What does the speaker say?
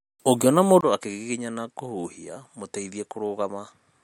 ũngĩona mũndũ akĩgiginyana kũhuhia mũteithie kũrũgama